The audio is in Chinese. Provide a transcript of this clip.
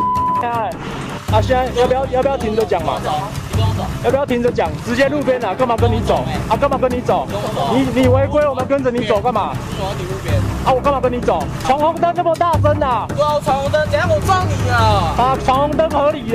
现在要不要要不要停着讲嘛？要不要停着讲？直接路边啊，干嘛跟你走？啊，干嘛跟你走？你你违规，我们跟着你走干嘛？我路啊，我干嘛跟你走？闯红灯这么大声啊！我闯红灯，下我撞你啊！啊，闯红灯合理